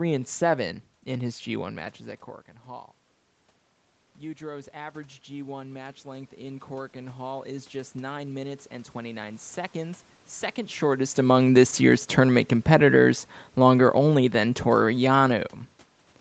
3 and 7 in his G1 matches at Korakuen Hall. Yujiro's average G1 match length in Korakuen Hall is just 9 minutes and 29 seconds, second shortest among this year's tournament competitors, longer only than Toru